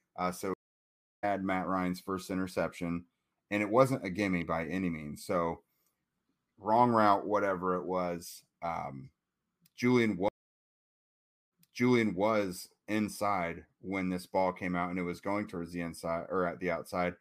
Uh, so had Matt Ryan's first interception, and it wasn't a gimme by any means. So wrong route, whatever it was. Um, Julian was inside when this ball came out, and it was going towards the inside or at the outside.